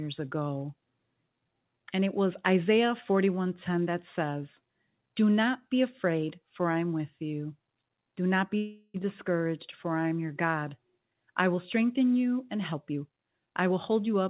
years ago. And it was Isaiah 41:10 that says, "Do not be afraid, for I am with you. Do not be discouraged, for I am your God. I will strengthen you and help you. I will hold you